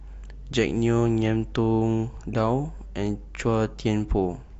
Jack Neo Ngiam Tong Dow and Chua Thian Poh